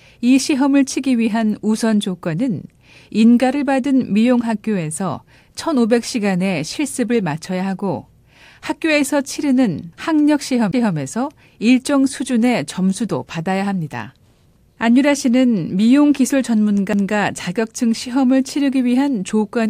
이 시험을 치기 위한 우선 조건은 인가를 받은 미용학교에서 1,500시간의 실습을 마쳐야 하고 학교에서 치르는 학력 시험에서 일정 수준의 점수도 받아야 합니다. 안유라 씨는 미용 기술 전문가 자격증 시험을 치르기 위한 조건은